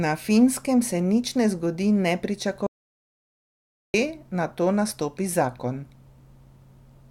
Na Finskem se nič ne zgodi nepričakovano, že, nato nastopi zakon.